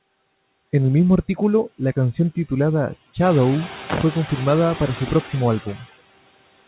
En el mismo artículo, la canción titulada "Shadow" fue confirmada para su próximo álbum.